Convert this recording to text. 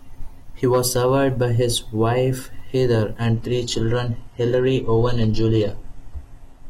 He was survived by his wife Heather and three children, Hilary, Owen and Julia.